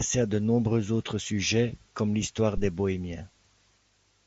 à de nombreux autres sujets, comme l'histoire des Bohémiens.